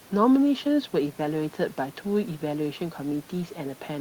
nominations were evaluated by two evaluation committees and a panel